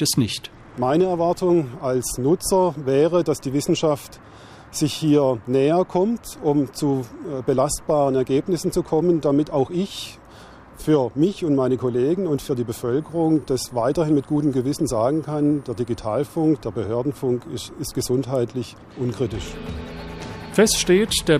es nicht. Meine Erwartung als Nutzer wäre, dass die Wissenschaft sich hier näher kommt, um zu äh, belastbaren Ergebnissen zu kommen, damit auch ich für mich und meine Kollegen und für die Bevölkerung das weiterhin mit gutem Gewissen sagen kann, der Digitalfunk, der Behördenfunk ist, ist gesundheitlich unkritisch. Fest steht, der